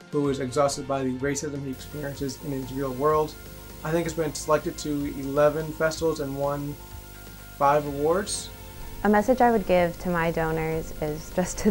who is exhausted by the racism he experiences in his real world. I think it's been selected to 11 festivals and won five awards. A message I would give to my donors is just to